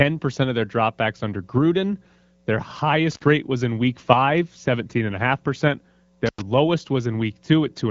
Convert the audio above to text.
10% of their dropbacks under Gruden. Their highest rate was in week five, 17.5%. Their lowest was in week two at